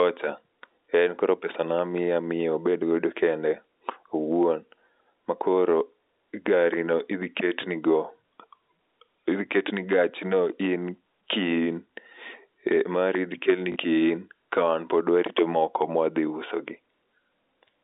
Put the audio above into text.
kocha, en koro pesa no amiye amiya obedgodo kende owuon. Ma koro gari no idhi ketni go, idhi ketni gachi no in ki in. Mari idhi kelni ki in ka wan pod warito mwadhi uso gi.